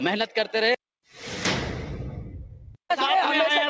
मेहनत करते रहे साथ